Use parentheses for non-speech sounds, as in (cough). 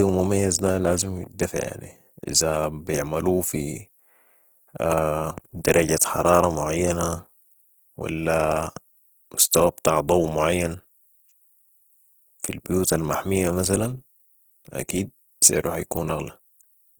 مميز ده لازم يتدفع يعني ، إذا بيعملو في (hesitation) درجة حرارة معينة ولا مستوى بتاع ضو معين في البيوت المحمية مثلاً اكيد سعرو حيكون اغلى